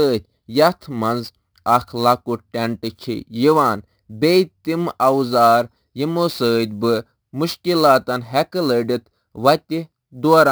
مثلاً